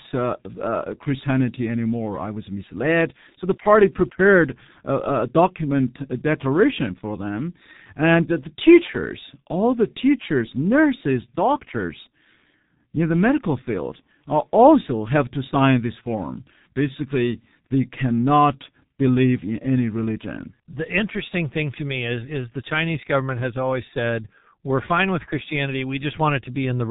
uh, uh, Christianity anymore. I was misled. So the party prepared a, a document, a declaration for them. And the teachers, all the teachers, nurses, doctors in the medical field, uh, also have to sign this form. Basically, they cannot believe in any religion. The interesting thing to me is is the Chinese government has always said we're fine with Christianity. We just want it to be in the